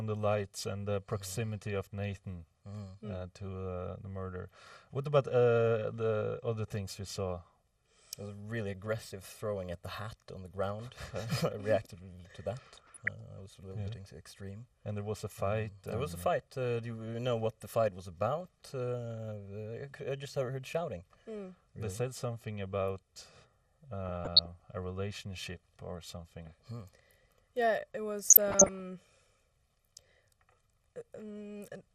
on the lights and the mm. proximity of Nathan mm. mm. uh, to uh, the murder. What about uh, the other things we saw? There was a really aggressive throwing at the hat on the ground. I reacted to that. Uh, I was a little yeah. bit extreme. And there was a fight. Um, there was a um, fight. Uh, do you know what the fight was about? Uh, I just heard shouting. Mm. Really? They said something about a relationship or something. Hmm. Yeah, it was. Um, um,